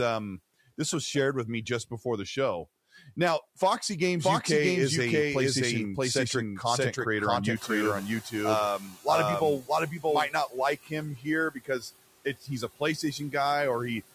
um, this was shared with me just before the show. Now, Foxy Games UK is a PlayStation centric content creator on YouTube. Um, a lot of people might not like him here because it's he's a PlayStation guy or he